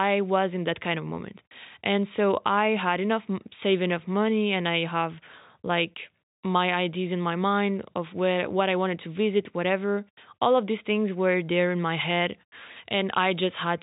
I was in that kind of moment. And so I had enough, save enough money, and I have like my ideas in my mind of where what I wanted to visit, whatever. All of these things were there in my head, and I just had